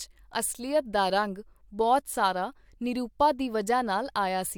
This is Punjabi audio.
ਅਸਲੀਅਤ ਦਾ ਰੰਗ ਬਹੁਤ ਸਾਰਾ ਨਿਰੂਪਾ ਦੀ ਵਜ੍ਹਾ ਨਾਲ ਆਇਆ